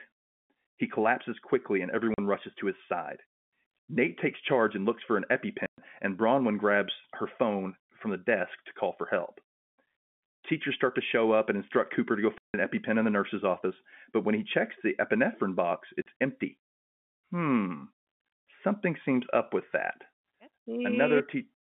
He collapses quickly and everyone rushes to his side. Nate takes charge and looks for an EpiPen, and Bronwyn grabs her phone from the desk to call for help. Teachers start to show up and instruct Cooper to go find an EpiPen in the nurse's office, but when he checks the epinephrine box, it's empty. Hmm, something seems up with that. Another teacher,